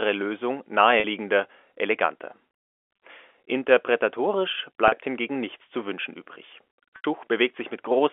Lösung naheliegender, eleganter. Interpretatorisch bleibt hingegen nichts zu wünschen übrig. Schuch bewegt sich mit großem